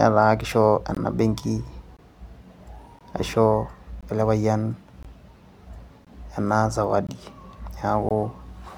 netaa kisho ena benki aisho ele payian ena sawadi, neeku